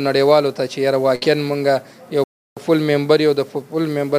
نړیوالو ته چې یاره واقعا مونږه یو فول ممبر یو د فول ممبر